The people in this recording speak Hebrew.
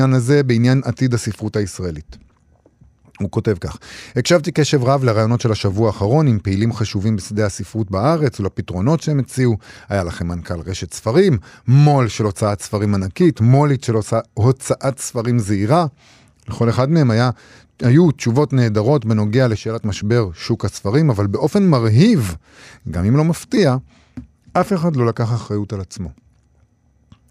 הזה, בעניין עתיד הספרות הישראלית. הוא כותב כך: הקשבתי קשב רב לרעיונות של השבוע האחרון עם פעילים חשובים בשדה הספרות בארץ ולפתרונות לא שהם הציעו. היה לכם מנכ"ל רשת ספרים, מו"ל של הוצאת ספרים ענקית, מו"לית של הוצאת ספרים זעירה. לכל אחד מהם היה, היו תשובות נהדרות בנוגע לשאלת משבר שוק הספרים, אבל באופן מרהיב, גם אם לא מפתיע, אף אחד לא לקח אחריות על עצמו.